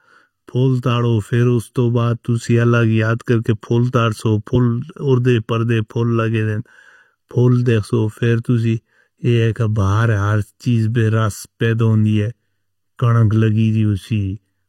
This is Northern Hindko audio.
پھول تاروں پھر اس تو بعد تسی آلاگ یاد کر کے پھول تار سو پھول اردے پردے پھول لگے دن۔ پھول دیکھ سو پھر تسی یہ کہ باہر ہے ہر چیز بے رسپید ہونی ہے۔ کنک لگی دی ہو سی